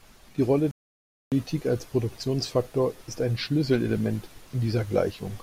Die Rolle der Sozialpolitik als Produktionsfaktor ist ein Schlüsselelement in dieser Gleichung.